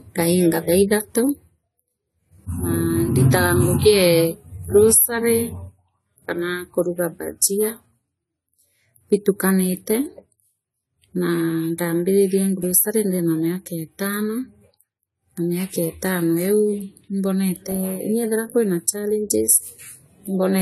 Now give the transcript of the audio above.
nkaingaa thaaithathi na ndiitaga ngugi ee groony kana kuruga bhajia biitukanite naa ndaambiririe groary ndira miakutano mlaketano au iimboneta nyeethira kwira challenges imbonete